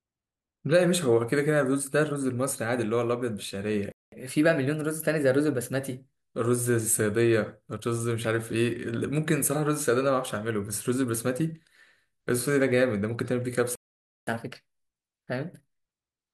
لا يا باشا هو كده كده الرز ده الرز المصري عادي اللي هو الابيض بالشعريه في بقى مليون رز تاني زي الرز البسمتي الرز الصياديه الرز مش عارف ايه ال- ممكن صراحه الرز الصياديه ده ما بعرفش اعمله بس الرز البسمتي الرز البسمتي ده جامد ده ممكن تعمل بيه كبسه على فكره فاهم